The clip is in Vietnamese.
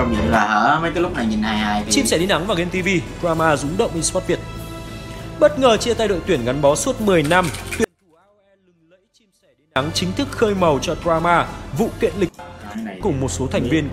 công nhận là hả mấy cái lúc này nhìn hài hài thì... chim sẻ đi nắng vào game tv drama rúng động esports việt bất ngờ chia tay đội tuyển gắn bó suốt 10 năm tuyển nắng chính thức khơi màu cho drama vụ kiện lịch cùng một số thành viên